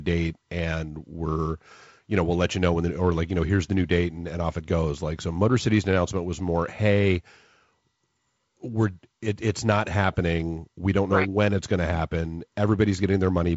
date and we're, you know, we'll let you know when, the, or like you know, here's the new date and, and off it goes. Like so, Motor City's announcement was more hey, we're it, it's not happening. We don't know right. when it's going to happen. Everybody's getting their money